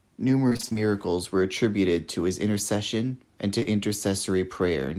Numerous miracles were attributed to his intercession and to intercessory prayer